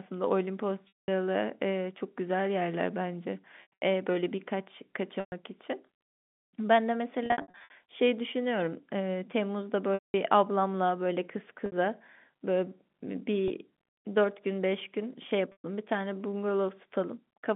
aslında. Olimpos, Çıralı e, çok güzel yerler bence. E, böyle birkaç kaçamak için. Ben de mesela şey düşünüyorum. eee, Temmuz'da böyle bir ablamla böyle kız kıza böyle bir dört gün beş gün şey yapalım. Bir tane bungalov tutalım.